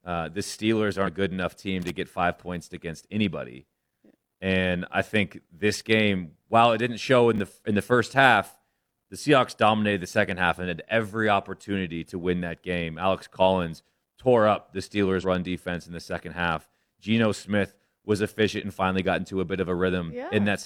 uh, the Steelers aren't a good enough team to get five points against anybody, and I think this game, while it didn't show in the in the first half, the Seahawks dominated the second half and had every opportunity to win that game. Alex Collins tore up the Steelers' run defense in the second half. Geno Smith was efficient and finally got into a bit of a rhythm yeah. in that